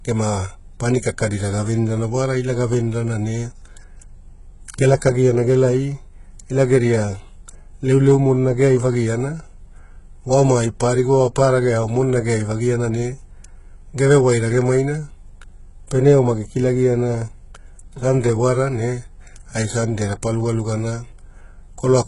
gema paneka kadira gavenirava wara ne ila gavenira ne gelakagiana gelai ila geria leuleu monira geaivagiana waoma parigo au, pa rage au monira geai vagiana ne geve wairagemaia pe eoma gekilagiana sandei wara ne ai sandei rapa lugalugana, koloakoloa